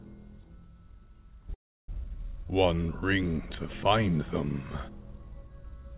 One ring to find them.